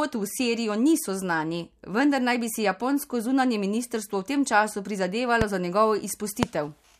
v Sirijo niso znani, vendar naj bi si japonsko zunanje ministrstvo v tem času prizadevalo za njegovo izpustitev.